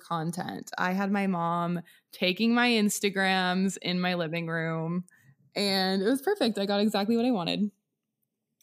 content. I had my mom taking my Instagrams in my living room, and it was perfect. I got exactly what I wanted.